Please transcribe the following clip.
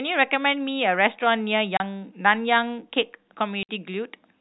you recommend me a restaurant near yang Nanyang Khek Community Guild